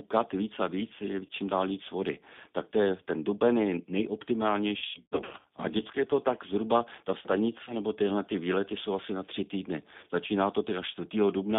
pukat víc a víc, je čím dál víc vody. Tak to je, ten duben je nejoptimálnější doba. A mhm. vždycky je to tak zhruba, ta stanice nebo tyhle ty výlety jsou asi na tři týdny. Začíná to tak až 4. dubna